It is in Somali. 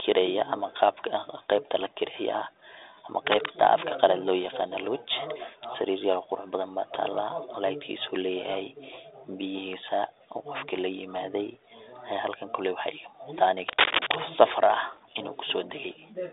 lakireeyo ama qaybta lakireeya ah ama qaybta afka qalad looyaqano lodge sarir yaal quruxbadan baa tala laytkiisu leeyahy biyahiisa oo qofki layimaday aya halkan kolay waxaa iga muqda aniga qof safar ah inu kusodagay.